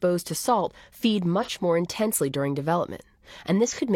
exposed to salt feed much more intensely during development, and this could make